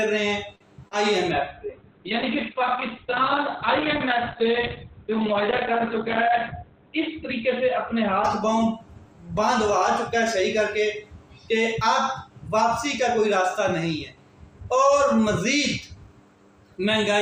रहे हैं आईएमएफ से यानी कि पाकिस्तान आईएमएफ से जो मुआवजा कर चुका है इस तरीके से अपने हाथ पाँव बांधवा चुका है सही करके कि अब वापसी का कोई रास्ता नहीं है और मज़ीद महंगाई